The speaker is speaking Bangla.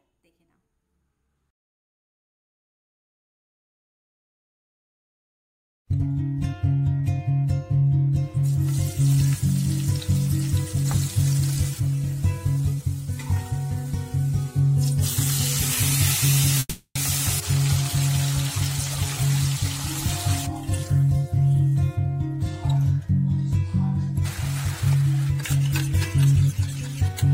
দেখে নাও